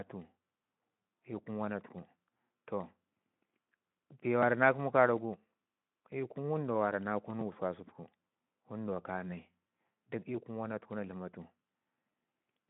atu ikun wana tuku, toh bee wara na kəmu karak ga ikun wanduwa mi na kunu gu gususku kasan wanduwau ka nai duk i kun wuna tuku na dlama tu